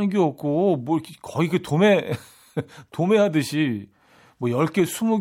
게 없고 뭐 이렇게 거의 그 도매 도매하듯이 뭐 10개, 20개